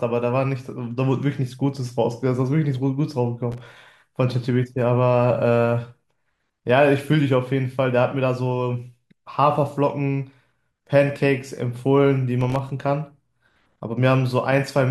aber da war nicht, da wurde wirklich nichts Gutes rausgekommen, da ist wirklich nichts Gutes rausgekommen von ChatGPT, aber äh, Ja, ich fühle dich auf jeden Fall. Der hat mir da so Haferflocken, Pancakes empfohlen, die man machen kann. Aber mir haben so ein, zwei